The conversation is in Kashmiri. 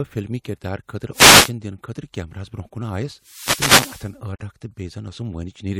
بہٕ فلمی کردارٕ خٲطرٕ آڈیشن دنہٕ خٲطرٕ کیمراہس برٛونٛہہ کنہ آیس تہٕ مےٚ آو اتھن عٲرق تہٕ بیٚیہ زن ٲسٕم وٲنج نیرتھ